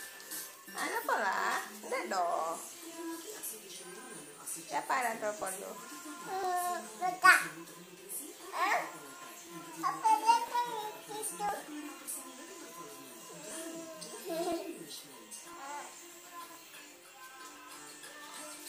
Ano pa la? Hindi do. Siapa ang telepon do? Uh,